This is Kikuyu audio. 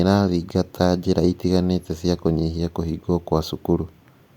ĩrathingata njĩra itiganĩte cia kũnyihia kũhingwo kwa cukuru.